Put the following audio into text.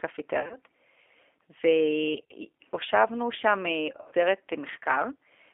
קפיטריות, והושבנו שם אה, עוזרת מחקר,